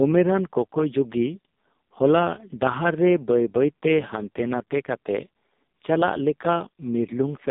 ᱩᱢᱮᱨᱟᱱ ᱠᱚᱠᱚᱭ ᱡᱩᱜᱤ ᱦᱚᱞᱟ ᱰᱟᱦᱟᱨ ᱨᱮ ᱵᱟᱹᱭ ᱵᱟᱹᱭᱛᱮ ᱦᱟᱱᱛᱮ ᱱᱟᱛᱮ ᱠᱟᱛᱮ ᱪᱟᱞᱟᱜ ᱞᱮᱠᱟ ᱢᱤᱨᱞᱩᱝ